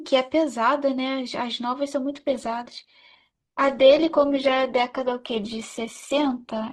que é pesada, né? As, as novas são muito pesadas. A dele, como já é década o quê? De sessenta